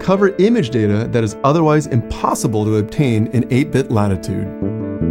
recover image data that is otherwise impossible to obtain in 8-bit latitude.